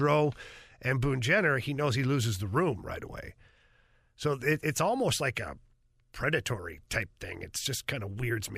Gaudreau and Boone Jenner, he knows he loses the room right away. So it, it's almost like a predatory type thing. It's just kind of weirds me